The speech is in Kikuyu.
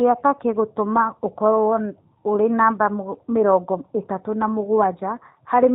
kĩa Turkey gĩtũmaga ũkorwo ũrĩ namba mĩrongo ĩtatũ na mũgwanja [37 ] harĩ